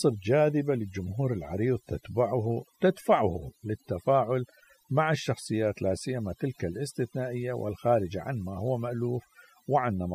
جاذبة للجمهور العريض تتبعه تدفعه للتفاعل مع الشخصيات لا سيما تلك الاستثنائية والخارجة عن ما هو مألوف وعن